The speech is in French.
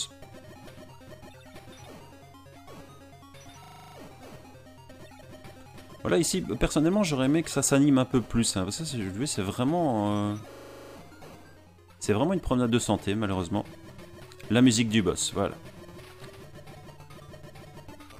Voilà, ici, personnellement, j'aurais aimé que ça s'anime un peu plus. Hein, parce que ça, c'est vraiment... Euh, c'est vraiment une promenade de santé, malheureusement. La musique du boss, voilà.